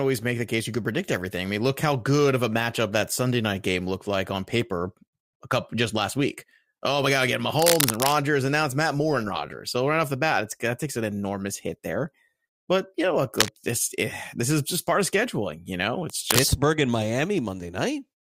always make the case you could predict everything. I mean, look how good of a matchup that Sunday night game looked like on paper a couple just last week. Oh my god, again, Mahomes and Rodgers, and now it's Matt Moore and Rodgers. So right off the bat, it's that takes an enormous hit there. But you know, look, look this eh, this is just part of scheduling. You know, it's just Pittsburgh and Miami Monday night.